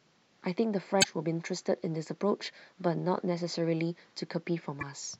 I think the French will be interested in this approach but not necessarily to copy from us